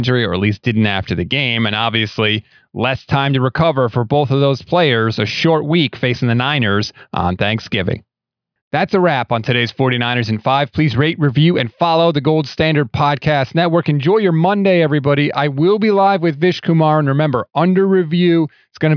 injury, or at least didn't after the game. And obviously, Less time to recover for both of those players, a short week facing the Niners on Thanksgiving. That's a wrap on today's 49ers in 5. Please rate, review, and follow the Gold Standard Podcast Network. Enjoy your Monday, everybody. I will be live with Vish Kumar. And remember, under review, it's going to